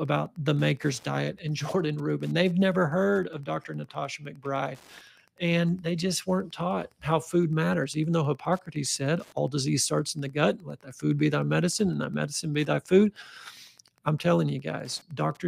about the Maker's Diet and Jordan Rubin. They've never heard of Dr. Natasha McBride. And they just weren't taught how food matters, even though Hippocrates said, All disease starts in the gut, let thy food be thy medicine, and thy medicine be thy food. I'm telling you guys, doctors